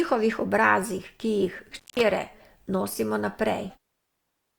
njihovih obrazih, ki jih, hčere, nosimo naprej.